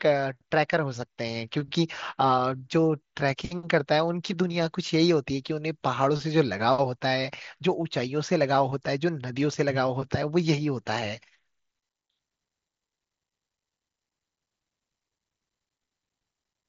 tracker हो सकते हैं क्योंकि अ, जो ट्रैकिंग करता है उनकी दुनिया कुछ यही होती है कि उन्हें पहाड़ों से जो लगाव होता है जो ऊंचाइयों से लगाव होता है जो नदियों से लगाव होता है वो यही होता है